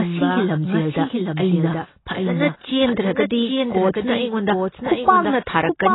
ꯉꯁꯤꯒꯤ ꯂꯝꯖꯦꯜꯗ ꯑꯩꯅ ꯐꯖꯅ ꯆꯦꯟꯗ꯭ꯔꯒꯗꯤ ꯀꯣꯆꯅ ꯑꯩꯉꯣꯟꯗ ꯈꯨꯄꯥꯛꯅ